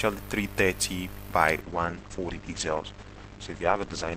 330 by 140 pixels so if you have a designer